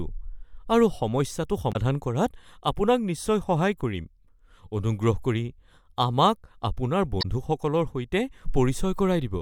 আৰু সমস্যাটো সমাধান কৰাত আপোনাক নিশ্চয় সহায় কৰিম। অনুগ্ৰহ কৰি আমাক আপোনাৰ বন্ধুসকলৰ সৈতে পৰিচয় কৰাই দিব (জোতা বিক্ৰেতা) (প্ৰসংগটো এটা বাক্য হিচাপে